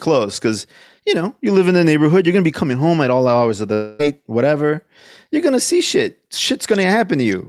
close because you know you live in the neighborhood, you're gonna be coming home at all hours of the night, whatever. You're gonna see shit. Shit's gonna happen to you.